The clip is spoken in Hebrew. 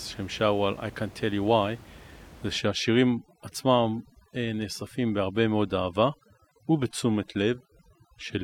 שהם שרו על I can't tell you why, זה שהשירים עצמם אה, נאספים בהרבה מאוד אהבה ובתשומת לב שלי,